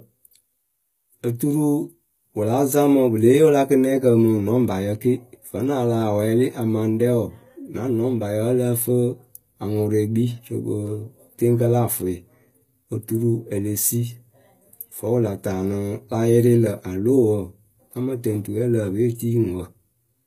aŋwɛɛyǝ.,Ǝ turuu wɨ láa zaŋ mɨ, pɨ lée yee wɨla kɨnɨnɛkǝ mɨ nɔŋbayǝ ke, vǝ́nɨ a lah wɛɛlɩ a maŋ rɛ wɔɔ, na nɔŋbayǝ ǝǝ lǝ́ǝ fɨ, aŋʊrʊ ekpii rɨ rɨ teŋkɨlaafʊɩ Oturu e le si, vǝ́ wɨ la taanɨ, la yɩrɩ lǝ̈ alo wɔɔ áa mɨ tɛŋ tuwe ǝ lǝ́ǝ pɨ e tii ŋwɨ wǝ